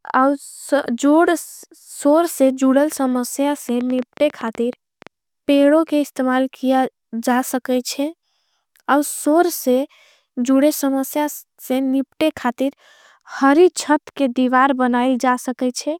आउ सोर। से जुड़ल समस्या से निप्ते खातिर पेड़ो के इस्तमाल। किया जा सकेचे आउ सोर से जुड़ल समस्या से निप्ते। खातिर हरी छट के दिवार बनायिल जा सकेचे।